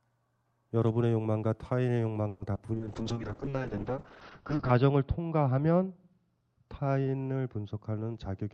여러분의 욕망과 타인의 욕망 다 분연 분석이 다 끝나야 된다. 그 과정을 통과하면 타인을 분석하는 자격이